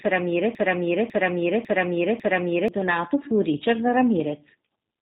Ramirez quinto nato fu Richard Ramirez.